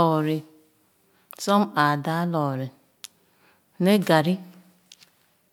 lɔɔre sor m aa daa loo re le garri,